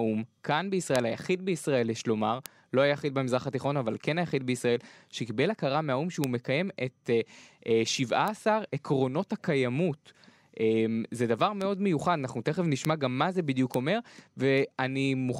כאן בישראל, היחיד בישראל יש לומר, לא היחיד במזרח התיכון אבל כן היחיד בישראל, שקיבל הכרה מהאו"ם שהוא מקיים את uh, uh, 17 עקרונות הקיימות. אמ, זה דבר מאוד מיוחד, אנחנו תכף נשמע גם מה זה בדיוק אומר, ואני מוכרח